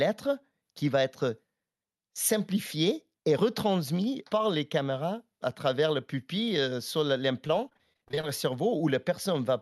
lettres qui va être simplifiée et retransmise par les caméras à travers le pupille sur l'implant vers le cerveau où la personne va